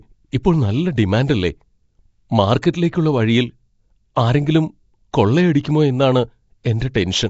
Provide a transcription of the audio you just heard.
ഇപ്പോൾ നല്ല ഡിമാൻഡ് അല്ലേ, മാർക്കറ്റിലേക്കുള്ള വഴിയിൽ ആരെങ്കിലും കൊള്ളയടിക്കുമോ എന്നാണ് എൻ്റെ ടെൻഷൻ.